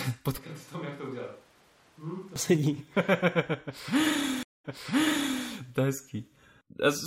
potkat v tom, jak to udělat. Hmm, to sedí. to je hezký. Já